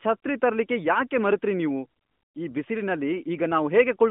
ಛತ್ರಿ ತರ್ಲಿಕ್ಕೆ ಯಾಕೆ ಮರೆತ್ರಿ ನೀವು? ಈ ಬಿಸಿಲಿನಲ್ಲಿ ಈಗ ನಾವು ಹೇಗೆ